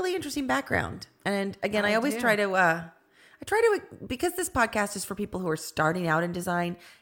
really interesting background. And again, I, I always do. try to uh I try to because this podcast is for people who are starting out in design